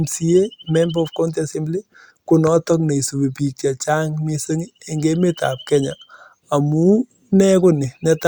missing konotok neisubii bik chechang amuu netai